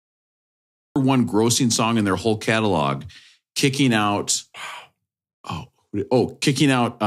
now one grossing song in their whole catalog, kicking out, oh, oh, kicking out